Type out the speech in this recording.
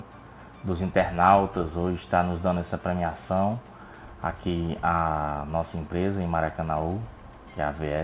dos internautas, hoje estar nos dando essa premiação aqui a nossa empresa em Maracanaú, que é a VS